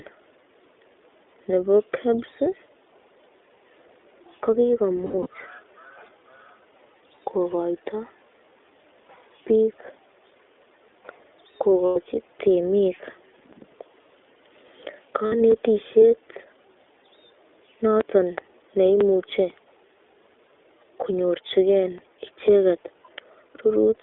nebo KEBS kokikomuch kokoiyto bik kokachi temik kanetisyet noton neimuche konyorchiken icheket rurutik